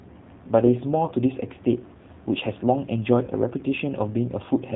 but there is more to this estate which has long enjoyed A reputation of being A food